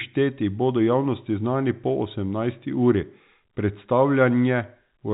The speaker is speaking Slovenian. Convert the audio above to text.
štetij bodo javnosti znani po osemnajsti uri, predstavljanje